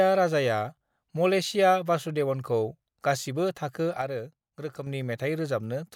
इलैयाराजाआ Malaysia वासुदेवनखौ गासिबो थाखो आरो रोखोमनि मेथाय रोजाबनो